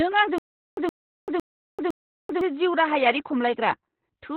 नों आंजों जिउराहायारि खमलायग्रा! थै